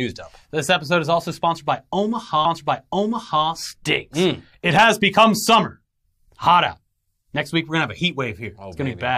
newsdump. This episode is also sponsored by Omaha Steaks. Mm. It has become summer. Hot out. Next week, we're going to have a heat wave here. Oh, it's going to be bad.